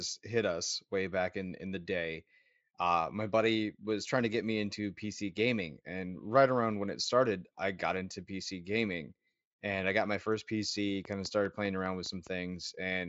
hit us way back in in the day uh, my buddy was trying to get me into PC gaming. And right around when it started, I got into PC gaming and I got my first PC, kind of started playing around with some things. And